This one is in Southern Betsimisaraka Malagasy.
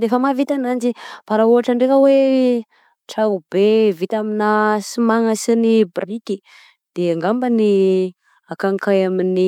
defa mavita agnanjy fa ra ohatra ndraiky hoe trano be vita amina simagna sy biriky de ngambany akanikany